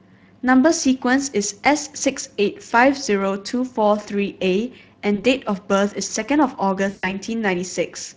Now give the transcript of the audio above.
number sequence is S six eight five zero two four three A and date of birth is second of August nineteen ninety six